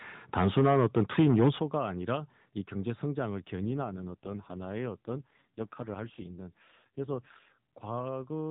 단순한 어떤 투입 요소가 아니라 이 경제 성장을 견인하는 어떤 하나의 어떤 역할을 할 수 있는 그래서 과거